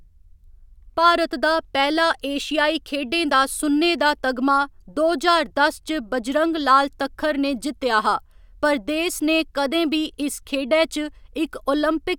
भारत दा पैह्‌‌ला एशियाई खेढें दा सुन्ने दा तगमा दो ज्हार दस च बजरंग लाल तखर ने जित्तेआ हा, पर देस ने कदें बी इस खेढै च इक ओलंपिक